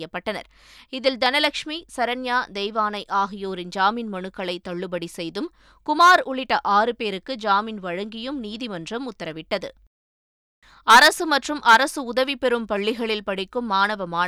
செய்யப்பட்டனர் இதில் தனலட்சுமி சரண்யா தெய்வானை ஆகியோரின் ஜாமீன் மனுக்களை தள்ளுபடி செய்தும் குமார் உள்ளிட்ட ஆறு பேருக்கு ஜாமீன் வழங்கியும் நீதிமன்றம் உத்தரவிட்டது அரசு மற்றும் அரசு உதவி பெறும் பள்ளிகளில் படிக்கும் மாணவ